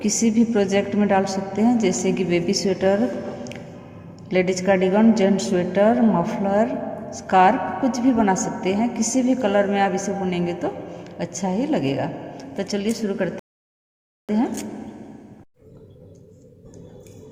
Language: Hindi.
किसी भी प्रोजेक्ट में डाल सकते हैं जैसे कि baby sweater ladies cardigan gents sweater muffler scarf कुछ भी बना सकते हैं किसी भी कलर में आप इसे बुनेंगे तो अच्छा ही लगेगा तो चलिए शुरू करते हैं